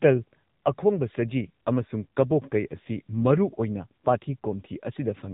ꯆꯤꯇꯜ, ꯑꯈꯣꯡꯕ ꯁꯖꯤ, ꯑꯃꯁꯨꯡ ꯀꯕꯣꯀꯩ ꯑꯁꯤ ꯃꯔꯨꯑꯣꯏꯅ ꯄꯥꯊꯤ ꯀꯣꯝꯊꯤ ꯑꯁꯤꯗ ꯐꯪꯏ꯫